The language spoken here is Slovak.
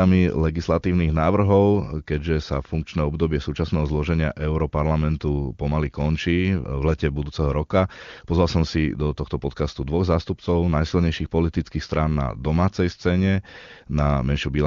legislatívnych návrhov, keďže sa funkčné obdobie súčasného zloženia Európarlamentu pomaly končí v lete budúceho roka. Pozval som si do tohto podcastu dvoch zástupcov najsilnejších politických strán na domácej scéne, na menšiu